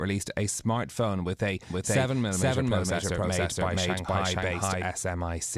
released a smartphone with a 7nm processor made by Shanghai based SMIC.